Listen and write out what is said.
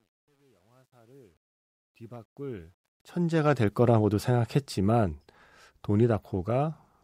세계 영화사를 뒤바꿀 천재가 될 거라고도 생각했지만 돈이 닿고가